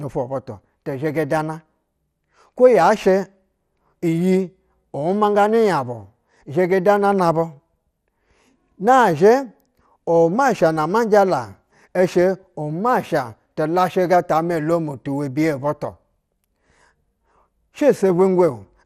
mofwo butu tizhigida kwu yashɛ iyi uwumanganɛ nyabu, zhigidananabu. Nazhɛ umasha na ma jala i shɛ umasha, tu lashiga ta amɛ-olomu tu webiye butu, shɛ sɛbwɛngwɛ-o.